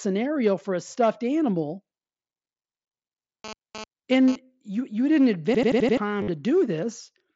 scenario for a stuffed animal. And you, you didn't invent time to do this.